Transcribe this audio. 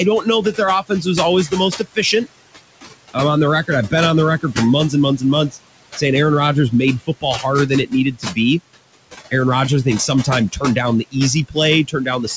don't know that their offense was always the most efficient. I'm on the record. I've been on the record for months and months and months saying Aaron Rodgers made football harder than it needed to be. Aaron Rodgers, I think, sometimes turned down the easy play, turned down the simple play